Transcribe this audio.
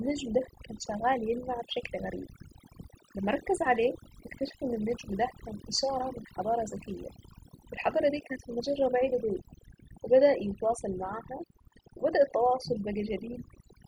النجم ده كان شغال يلمع بشكل غريب لما ركز عليه اكتشفوا ان النجم ده كان اشارة من حضارة ذكية الحضارة دي كانت في مجرة بعيدة قوي وبدأ يتواصل معها وبدأ التواصل بقى جديد